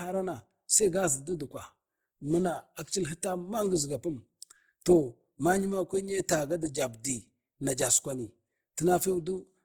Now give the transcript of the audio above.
alharama sai gazi dukdukwa nima akcil bi tamman gisgapum sai gazi ɗibda, ma ma yemakwen ye tagadu jubdi na jaskwani tina fəu